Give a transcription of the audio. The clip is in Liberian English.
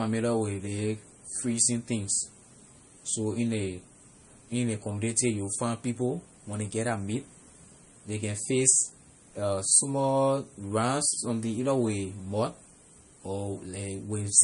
familiar with ley freezing things so in ley in ley community you will find people when they get la meat ley can fix small round something either with mud or like when you